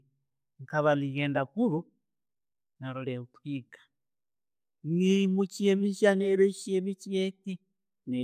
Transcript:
neyimukya ebikya, neyimukya ebikya, ne